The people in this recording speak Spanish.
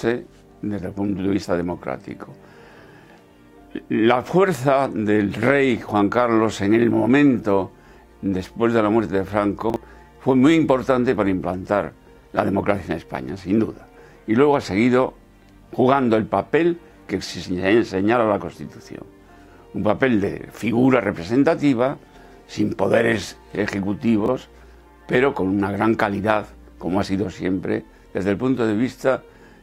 desde el punto de vista democrático. La fuerza del rey Juan Carlos en el momento después de la muerte de Franco fue muy importante para implantar la democracia en España, sin duda. Y luego ha seguido jugando el papel que señala la Constitución. Un papel de figura representativa, sin poderes ejecutivos, pero con una gran calidad, como ha sido siempre, desde el punto de vista